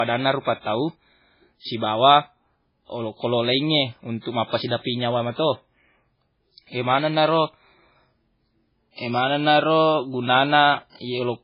padanna rupa tau sibawa olokoloq laingnge untuq mappasidapi nyawa mato ye maneng naro emaneng naro gunana ye